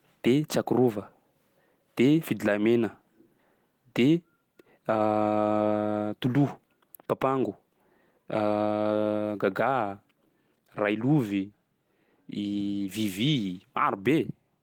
de tsakorova, de fidilahimena, de toloha, papango, gàgà, railovy, vivy, maro be.